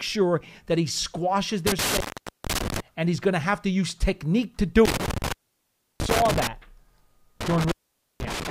sure that he squashes their And he's going to have to use technique to do that